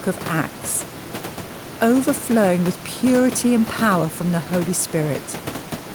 of Acts, overflowing with purity and power from the Holy Spirit.